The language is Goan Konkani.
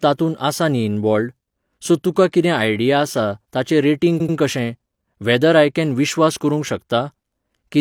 तातूंत आसा न्ही involved? So तुका कितें idea आसा, ताचें rating कशें ? whether I can विश्वास करूंक शकतां?